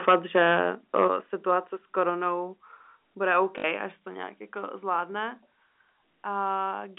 doufat, že o, situace s koronou bude OK, až to nějak jako zvládne. A